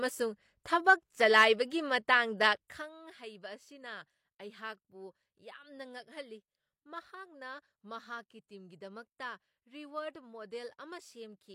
ꯑꯃꯁꯨꯡ ꯊꯕꯛ ꯆꯂꯥꯏꯕꯒꯤ ꯃꯇꯥꯡꯗ ꯈꯪ ꯍꯩꯕ ꯑꯁꯤꯅ ꯑꯩꯍꯥꯛꯄꯨ ꯌꯥꯝꯅ ꯉꯛꯍꯜꯂꯤ꯫ ꯃꯍꯥꯛꯅ ꯃꯍꯥꯛꯀꯤ ꯇꯤꯝꯒꯤꯗꯃꯛꯇ ꯔꯤꯋꯥꯔ꯭ꯗ ꯃꯣꯗꯦꯜ ꯑꯃ ꯁꯦꯝꯈꯤ꯫